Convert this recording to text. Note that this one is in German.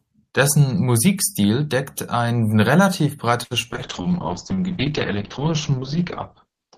Dessen Musikstil deckt ein relativ breites Spektrum aus dem Gebiet der Elektronischen Musik ab.